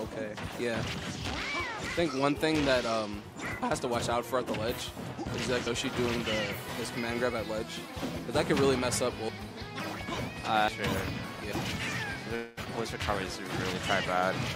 okay, yeah. I think one thing that um, has to watch out for at the ledge. It's like Yoshi doing the his command grab at ledge. But that could really mess up Wolf. Ah, sure. Yeah. I Wolf's recovery is really quite bad.